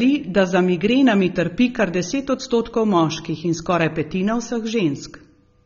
da za migrenami trpi kar deset odstotkov moških in skoraj petina vseh žensk?